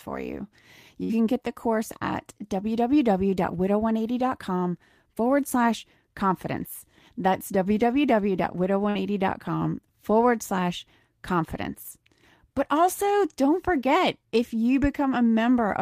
for you. You can get the course at www.widow180.com forward slash confidence. That's www.widow180.com forward slash confidence. But also, don't forget if you become a member of